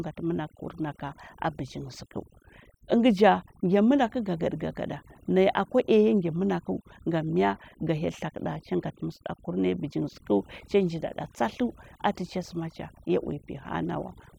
ngatə mənakur na ka a bəji ngə zəkəu. Əngə ja, ngya mənakə gagaɗə gagaɗa, naya akwa i ya ya ngya mənakəu, ngam mya? Ga hyel tlakə ɗa cha ngatə məsəɗakəkur naya bəji ngə zəkəu, cha njinda ɗa tsatləu a tə chasəma cha, ya uya pi hanawa,